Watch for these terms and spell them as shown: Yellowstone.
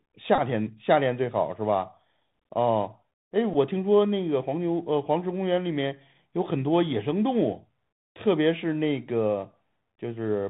夏天，夏天最好是吧？哦，哎，我听说那个黄牛，呃，黄石公园里面有很多野生动物，特别是那个就是